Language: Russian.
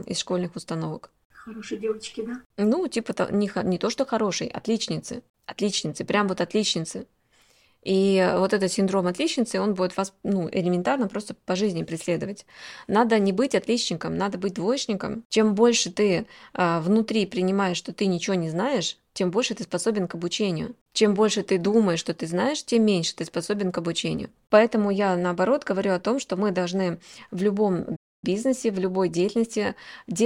из школьных установок. Хорошие девочки, да? Ну, типа не, не то, что хорошие, отличницы. Отличницы, прям вот отличницы. И э, вот этот синдром отличницы, он будет вас ну, элементарно просто по жизни преследовать. Надо не быть отличником, надо быть двоечником. Чем больше ты а, внутри принимаешь, что ты ничего не знаешь, тем больше ты способен к обучению. Чем больше ты думаешь, что ты знаешь, тем меньше ты способен к обучению. Поэтому я, наоборот, говорю о том, что мы должны в любом бизнесе, в любой деятельности делать,